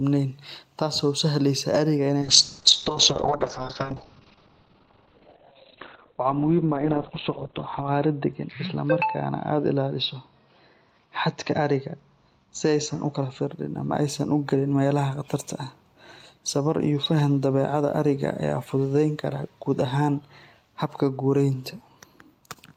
uga dhaqaaqaan. Waxaa muhiim ah in aad ku socoto xawaare degan isla markaana aad ilaaliso xadka ariga, si aysan u kala firdhin ama aysan u galin meelaha khatarta ah. Sabar iyo faham dabeecadda ariga ayaa fududeyn kara guud ahaan habka gureynta.